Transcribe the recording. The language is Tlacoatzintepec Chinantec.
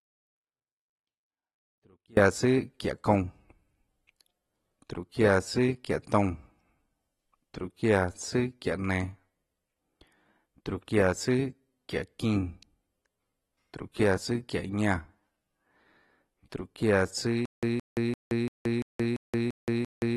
çiáã tsùâ çiáhå kounã, tróhå çiáã tsùâ çiáhå toúnâ, tróhå çiáã tsùâ çiáhå nenå, tróhå çiáã tsùâ çiáhå çínã, tróhå çiáã tsùâ çiáhå ñánã, tróhå çiáã tsùâ tróhå